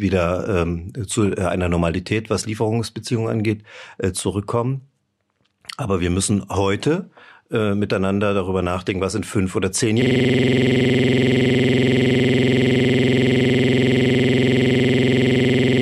wieder ähm, zu einer Normalität, was Lieferungsbeziehungen angeht, äh, zurückkommen. Aber wir müssen heute äh, miteinander darüber nachdenken, was in fünf oder zehn